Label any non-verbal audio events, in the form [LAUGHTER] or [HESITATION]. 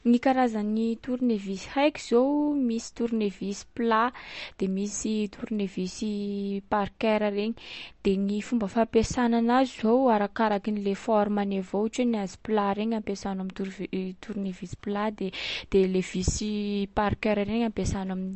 Ny karazan’gny tournevis haiko zao, misy tournevis plat, de misy tournevis parker regny. De ny fomba fampesana anazy zao, arakarakin’le formany avao. Ohatry hoe ny azy plat regny ampesana am'tour-vi- [HESITATION] tournevis plat de- de le vis parker regny ampesana